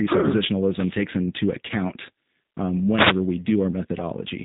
presuppositionalism takes into account um, whenever we do our methodology